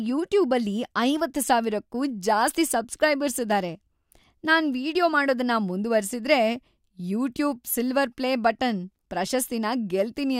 ಯೂಟ್ಯೂಬಲ್ಲಿ ಐವತ್ತು ಸಾವಿರಕ್ಕೂ ಜಾಸ್ತಿ ಸಬ್ಸ್‌ಕ್ರೈಬರ್ಸ್‌ ಇದಾರೆ. ನಾನು ವೀಡಿಯೊ ಮಾಡೋದನ್ನ ಮುಂದುವರಿಸಿದ್ರೆ, "ಯೂಟ್ಯೂಬ್ ಸಿಲ್ವರ್ ಪ್ಲೇ ಬಟನ್" ಪ್ರಶಸ್ತಿನ ಗೆಲ್ತೀನಿ